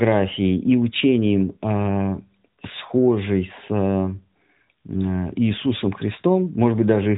биографией, и учением э, схожий с... Э, Э, Иисусом Христом, может быть, даже